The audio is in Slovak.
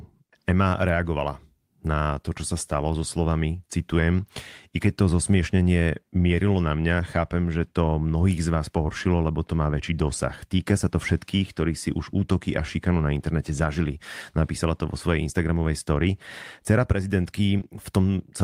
Ema reagovala na to, čo sa stalo so slovami, citujem. I keď to zosmiešnenie mierilo na mňa, chápem, že to mnohých z vás pohoršilo, lebo to má väčší dosah. Týka sa to všetkých, ktorí si už útoky a šikanu na internete zažili. Napísala to vo svojej Instagramovej story. Cera prezidentky v tom